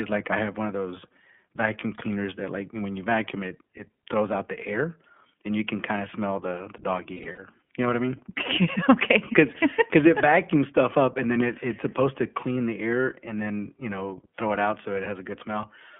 is like I have one of those vacuum cleaners that like when you vacuum it, it throws out the air, and you can kind of smell the the doggy air. You know what I mean? okay. Because because it vacuums stuff up and then it, it's supposed to clean the air and then you know throw it out so it has a good smell.